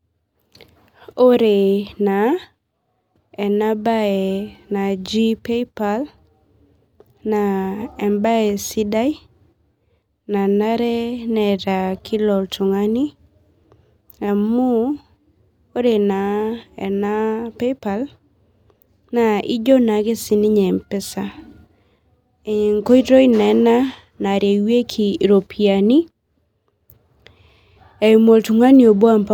Ore na enabae naji paypal na embae sidai nanare neeta kila oltungani amu ore na ena PayPal na ino naake empesa enkoitoi naa ena narewaieki ropiyani eimu oltungani obo mbaja